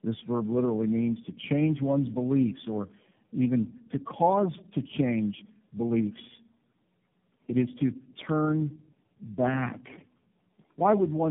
This verb literally means to change one's beliefs or even to cause to change beliefs. It is to turn back. Why would one